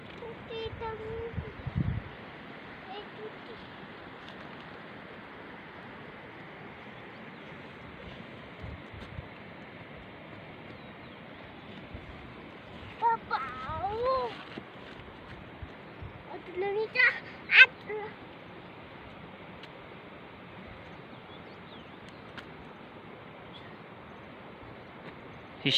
Thank you.